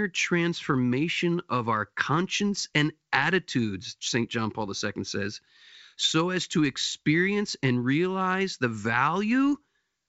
transformation of our conscience and attitudes, St. John Paul II says, so as to experience and realize the value